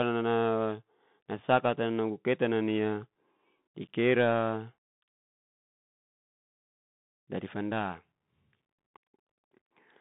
nasaka ata nugu ketan"a nia ikera dadi fanda.